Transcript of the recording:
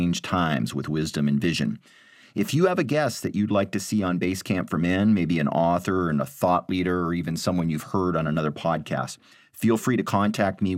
times with wisdom and vision. If you have a guest that you'd like to see on Basecamp for Men, maybe an author and a thought leader, or even someone you've heard on another podcast, feel free to contact me